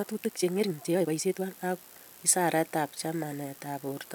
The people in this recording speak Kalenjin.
ng'atutik che ang'eren che yoe boisiet tuwai ak wizaraitab chamanetab borto